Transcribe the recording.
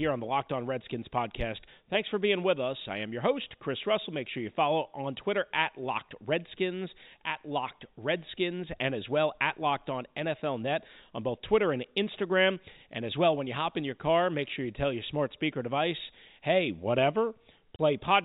here on the Locked On Redskins podcast. Thanks for being with us. I am your host, Chris Russell. Make sure you follow on Twitter at Locked Redskins, at Locked Redskins, and as well at Locked On NFL Net on both Twitter and Instagram. And as well, when you hop in your car, make sure you tell your smart speaker device, hey, whatever, play